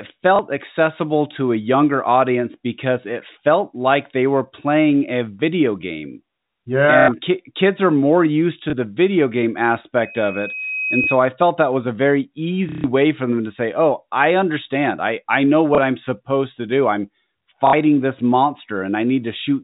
felt accessible to a younger audience because it felt like they were playing a video game. Yeah. And ki- kids are more used to the video game aspect of it. And so I felt that was a very easy way for them to say, "Oh, I understand. I I know what I'm supposed to do. I'm fighting this monster and I need to shoot